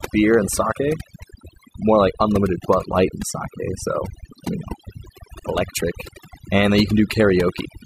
beer and sake, more like unlimited Bud Light and sake, so you know, mm-hmm. electric. And that you can do karaoke.